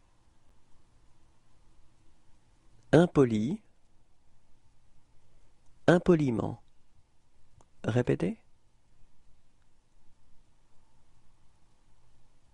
Impoli, impoliment. Répétez.